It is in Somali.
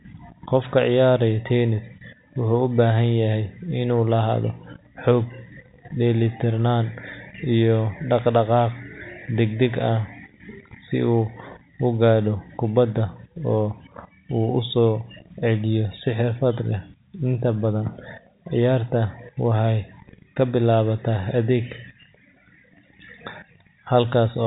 Qofka ciyaaraya tennis wuxuu u baahan yahay inuu lahaado xoog, dheelitirnaan, iyo dhaqdhaqaaq degdeg ah si uu u gaadho kubbada oo uu u soo celiyo si xirfad leh. Inta badan, ciyaarta waxay ka bilaabataa adeeg, halkaas